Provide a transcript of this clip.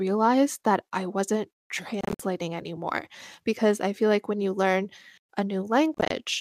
realized that I wasn't translating anymore because I feel like when you learn a new language,